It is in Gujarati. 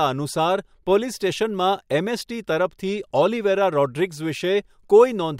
અનુસાર, પોલીસ સ્ટેશનમાં એમ.એસ.ટી. તરફથી ઓલિવેરા રોડ્રિગ્સ વિશે કોઈ